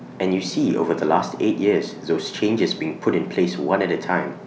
and you see over the last eight years those changes being put in place one at A time